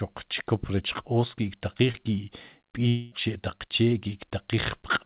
chkop rech q'oos ki' ktaaqiij, ki'b'iin xe'taq chee'ki'ktaqiij